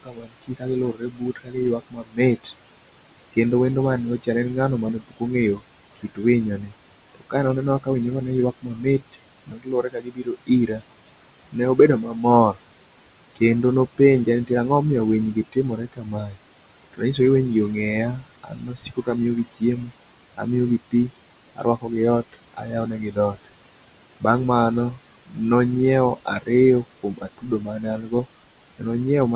kama antie kagi lwuorre buta kagiywak mamit, kendo wendo mane ango cha neen ng'ano mane pok ong'eyo kit winyo ni. To kanoneno kaka winyogi ne ywak mamit, kendo gilworre ka gibiro ira, neobedo mamor, kendo nopenja ni "To ang'momio winygi timore kamae?" Tanyise ni "Winygi ong'eya, an masiko kamiogi chiemo, amiogi pii, arwakogi ot, ayaonegi dhot." Bang' mano, nonyieo ario kwom atudo mane ango, to nonyieo